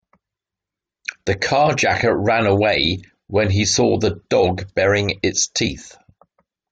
The carjacker ran away when he saw the dog baring its teeth.